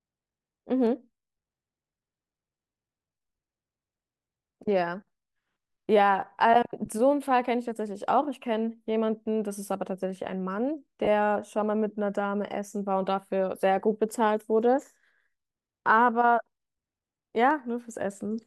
mhm, ja. Ja, ähm, so einen Fall kenne ich tatsächlich auch. Ich kenne jemanden, das ist aber tatsächlich ein Mann, der schon mal mit einer Dame essen war und dafür sehr gut bezahlt wurde. Aber ja, nur fürs Essen.